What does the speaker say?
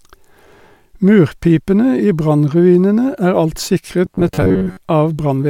Murpipene i brannruinene er alt sikret med tau av